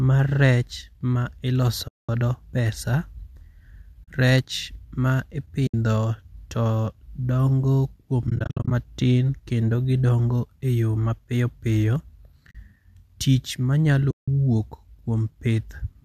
mar rech ma iloso godo pesa: rech ma ipidho to dongo kuom ndalo matin kendo gidongo e yo mapiyo piyo. Tich manyalo wuok kuom pith